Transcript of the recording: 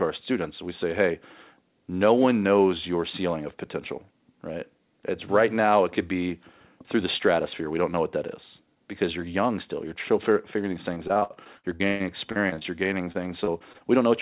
our students. We say, "Hey, no one knows your ceiling of potential, right? It's right mm-hmm. now it could be through the stratosphere. We don't know what that is because you're young still. You're still figuring these things out. You're gaining experience. You're gaining things. So we don't know what